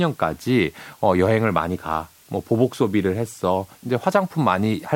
23년까지 어 여행을 많이 가뭐 보복 소비를 했어. 이제 화장품 많이 할